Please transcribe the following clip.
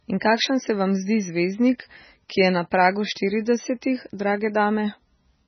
In kakšen se vam zdi zvezdnik, ki je na pragu štiridesetih, drage dame?